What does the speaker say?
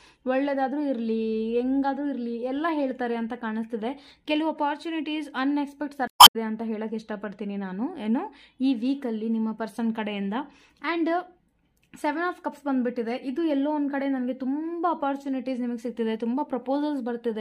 ಒಳ್ಳೇದಾದರೂ ಇರಲಿ ಹೆಂಗಾದರೂ ಇರಲಿ ಎಲ್ಲ ಹೇಳ್ತಾರೆ ಅಂತ ಕಾಣಿಸ್ತಿದೆ ಕೆಲವು ಅಪಾರ್ಚುನಿಟೀಸ್ ಅನ್ಎಕ್ಸ್ಪೆಕ್ಟ್ ಅಂತ ಹೇಳೋಕ್ಕೆ ಇಷ್ಟಪಡ್ತೀನಿ ನಾನು ಏನು ಈ ವೀಕಲ್ಲಿ ನಿಮ್ಮ ಪರ್ಸನ್ ಕಡೆಯಿಂದ ಆ್ಯಂಡ್ ಸೆವೆನ್ ಆಫ್ ಕಪ್ಸ್ ಬಂದುಬಿಟ್ಟಿದೆ ಇದು ಎಲ್ಲೋ ಒಂದು ಕಡೆ ನನಗೆ ತುಂಬ ಅಪಾರ್ಚುನಿಟೀಸ್ ನಿಮಗೆ ಸಿಗ್ತಿದೆ ತುಂಬ ಪ್ರಪೋಸಲ್ಸ್ ಬರ್ತಿದೆ